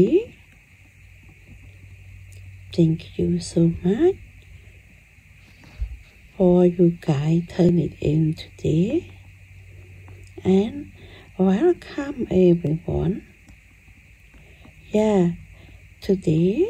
Thank you so much for you guys turning it in today. And welcome everyone. Yeah, today